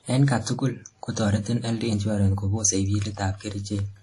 en katugul: kotoretin health insurance kobosei bilit ab kerichek